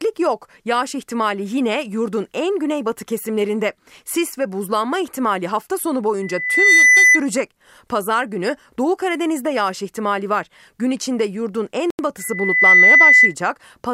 yok. Yağış ihtimali yine yurdun en güneybatı kesimlerinde. Sis ve buzlanma ihtimali hafta sonu sonu boyunca tüm yurtta sürecek. Pazar günü Doğu Karadeniz'de yağış ihtimali var. Gün içinde yurdun en batısı bulutlanmaya başlayacak.